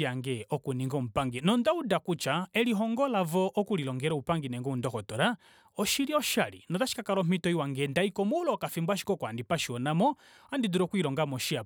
yange oku lihongela oupangi, nonda uda kutya elihongo lavo oku lilongela oupangi nenge oundokotola, oshili oshali notashi kakala omito iwa ngee ndaiko moule wokafimbo ashike oko handi pashiyonamo oha ndidulu okulihongamo shihapu